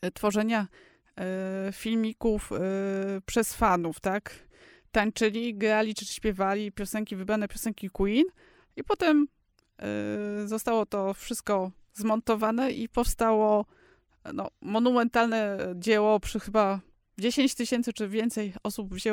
y, tworzenia y, filmików przez fanów, tak? Tańczyli, grali czy śpiewali piosenki, wybrane piosenki Queen i potem zostało to wszystko zmontowane i powstało no, monumentalne dzieło przy chyba 10 tysięcy czy więcej osób wzięło